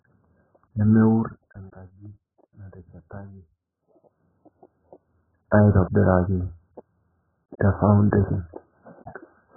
nemeur enkaji nateshetaki aitobiraki te (foundation